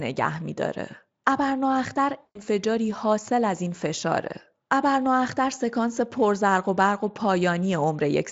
نگه میداره. ابرنااختر انفجاری حاصل از این فشاره. ابرنااختر سکانس پرزرق و برق و پایانی عمر یک